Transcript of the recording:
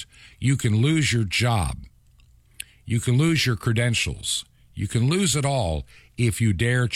you can lose your job. You can lose your credentials you can lose it all if you dare